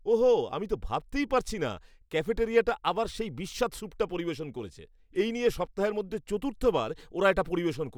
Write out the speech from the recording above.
ওহ হো, আমি ভাবতেই পারছি না ক্যাফেটেরিয়াটা আবার সেই বিস্বাদ স্যুপটা পরিবেশন করছে। এই নিয়ে সপ্তাহের মধ্যে চতুর্থবার ওরা এটা পরিবেশন